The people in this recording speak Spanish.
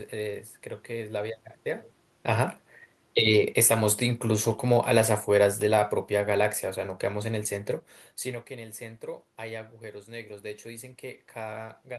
es- creo que es la Vía Láctea, ajá eh, estamos de- incluso como a las afueras de la propia galaxia, o sea, no quedamos en el centro, sino que en el centro hay agujeros negros. De hecho, dicen que cada